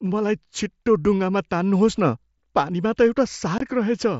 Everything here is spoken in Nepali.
मलाई छिटो डुङ्गामा तान्नुहोस् न, पानीमा त एउटा सार्क रहेछ।